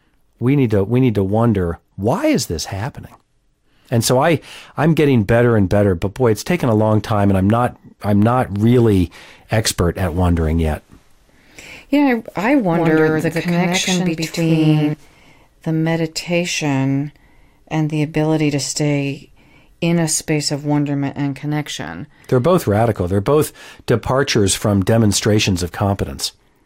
we need to we need to wonder why is this happening? And so I I'm getting better and better, but boy, it's taken a long time and I'm not I'm not really expert at wondering yet. Yeah, I wonder the connection between the meditation and the ability to stay in a space of wonderment and connection. They're both radical. They're both departures from demonstrations of competence.